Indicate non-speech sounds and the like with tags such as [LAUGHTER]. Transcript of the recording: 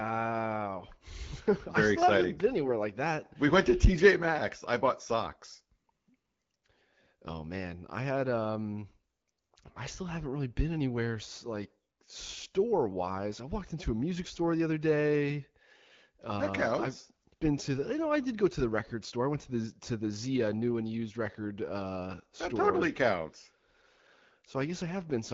Wow! [LAUGHS] Very exciting. been anywhere like that. We went to TJ Maxx. I bought socks. Oh man, I had um I still haven't really been anywhere like store wise. I walked into a music store the other day. Uh, that counts. I've been to the. You know, I did go to the record store. I went to the to the Zia new and used record uh, store. That totally counts. So I guess I have been